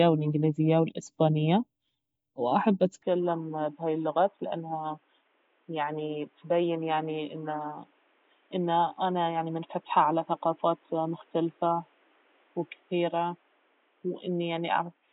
والانجليزية والاسبانية واحب أتكلم بهاي اللغات لانها يعني تبين يعني انه انه انا يعني منفتحة على ثقافات مختلفة وكثيرة واني يعني اعرف